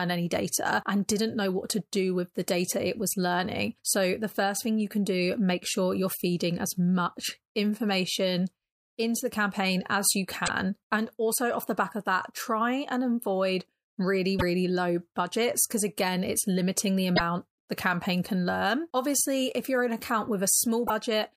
any data and didn't know what to do with the data it was learning. So, the first thing you can do, make sure you're feeding as much information into the campaign as you can. And also, off the back of that, try and avoid really, really low budgets because, again, it's limiting the amount the campaign can learn. Obviously, if you're an account with a small budget,